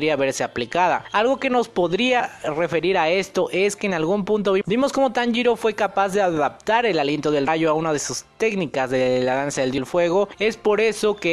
verse aplicada. Algo que nos podría referir a esto es que en algún punto vimos cómo Tanjiro fue capaz de adaptar el aliento del rayo a una de sus técnicas de la danza del dios del fuego. Es por eso que